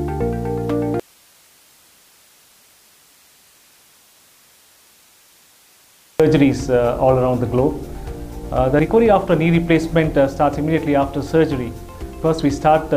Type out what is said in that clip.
surgeries uh, all around the globe. Uh, the recovery after knee replacement uh, starts immediately after surgery. First, we start